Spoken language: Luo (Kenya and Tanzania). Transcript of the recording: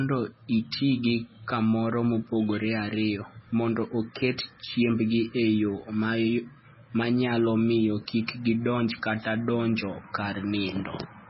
mondo iti gi kamoro mopogre ariyo, mondo oket chiembgi e yo manyalo miyo kik gidonj kata donjo kar nindo.